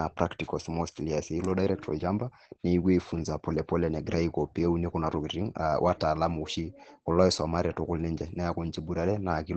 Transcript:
naa practicals mostly eesi, ilo direct olchamba nikipuoi aifunza pole pole enegirai aiko pee euni kuna tokitin aa wataalamu oshi kulo oisumate tukul ninche neeku ninche iboitare naa